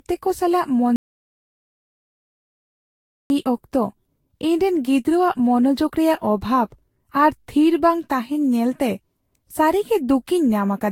ᱜᱟᱛᱮ ᱠᱚ ᱥᱟᱞᱟᱜ ᱢᱚᱧᱪᱚ ᱟᱹᱲᱛᱤᱭ ᱚᱠᱛᱚ ᱤᱧᱨᱮᱱ ᱜᱤᱫᱽᱨᱟᱹᱣᱟᱜ ᱢᱚᱱᱚᱡᱳᱜᱽ ᱨᱮᱭᱟᱜ ᱚᱵᱷᱟᱵᱽ ᱟᱨ ᱛᱷᱤᱨ ᱵᱟᱝ ᱛᱟᱦᱮᱱ ᱧᱮᱞᱛᱮ ᱥᱟᱹᱨᱤᱜᱮ ᱫᱩᱠᱤᱧ ᱧᱟᱢ ᱟᱠᱟᱫᱟ